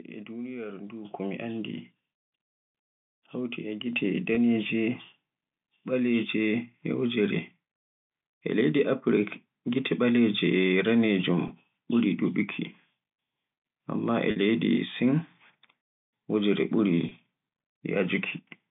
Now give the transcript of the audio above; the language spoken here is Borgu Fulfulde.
e duniyaaru ndu ko mi anndita ni hawti e gite daneje, ɓalaeje, e wojeere. e leydi Afrik gite ɓalejum e ranejum ɓuri ɗuɗuki, amma e leydi Sin wojeere ɓuri yajuuki.